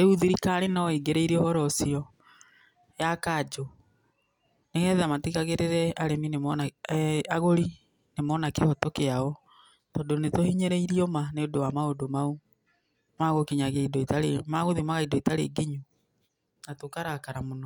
Rĩu thirikari no ĩingĩrĩire ũhoro úcio, ya kanjũ, nigetha matigagĩrĩre arĩmi nĩ mona, agũri nĩmona kĩhoto kĩao. Tondũ nĩtũhinyirĩirio ma nĩũndũ wa maũndũ mau ma gũkinyagia indo itarĩ, magũthimaga indo itarĩ nginyu, na tũkarakara mũno.